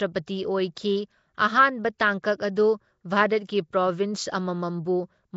ꯔꯥꯁꯇ꯭ꯔꯄꯇꯤ ꯑꯣꯏꯈꯤ ꯑꯍꯥꯟꯕ ꯇꯥꯡꯀꯛ ꯑꯗꯨ ꯚꯥꯔꯠꯀꯤ ꯄ꯭ꯔꯣꯕꯤꯟꯁ ꯑꯃꯃꯝꯕꯨ